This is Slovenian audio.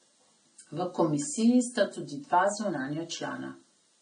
V komisiji sta tudi dva zunanja člana.